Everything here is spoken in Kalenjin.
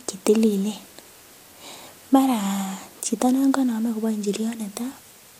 chetililen mara chito non konome koboe njiryot netaa